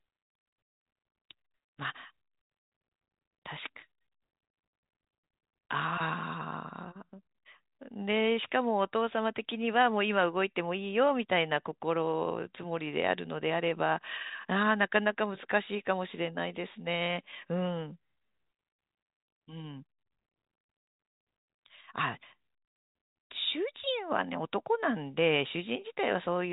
まあ、確か、ああ。で、しかもお父様的にはもう今動いてもいいよ、みたいな心積もりであるのであれば、ああ、なかなか難しいかもしれないですね。うん、うん。あ、主人はね、男なんで、主人自体はそうい